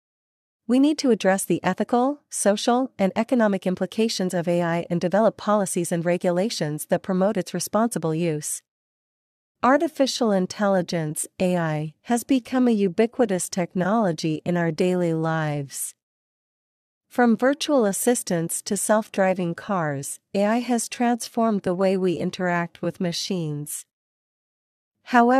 We need to address the ethical, social, and economic implications of AI and develop policies and regulations that promote its responsible use. Artificial intelligence, AI, has become a ubiquitous technology in our daily lives. From virtual assistants to self driving cars, AI has transformed the way we interact with machines. However,